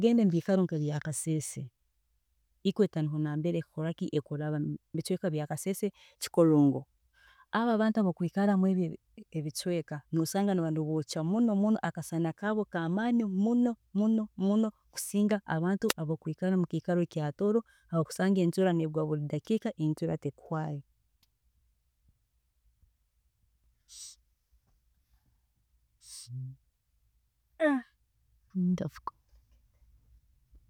katugende mubicweeka nkebya Kasese, equator nambere ekukoraki, ekuraba, mubicweeka bya Kasese kikorongo, abo abantu abakwiikare mwebi ebicweeka nosanga nibaba nibokya muno muno, akasana kaabo kamaani muno muno kusinga abantu abakwiikara mubicweeka ebya tooro nambere enjura eyikara negwa buri kanya